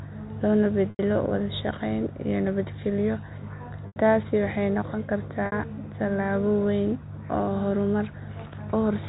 loona beddelo wada shaqeyn iyo nabadgelyo. Taasi waxay noqon kartaa tallaabo weyn oo horumar u